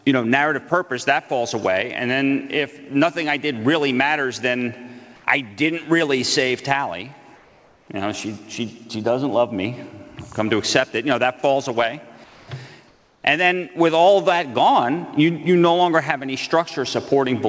you know, narrative purpose, that falls away. And then, if nothing I did really matters, then I didn't really save Tali. You know, she, she, she doesn't love me. I've come to accept it. You know, that falls away. And then with all that gone, you, you no longer have any structure supporting